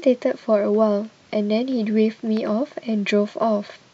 hesitated for a while and then he waved me off and drove off